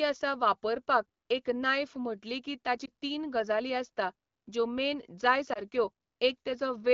आसा वापरपाक एक नायफ म्हटली की ताची तीन गजाली आसता ज्यो मेन जाय सारक्यो एक तेजो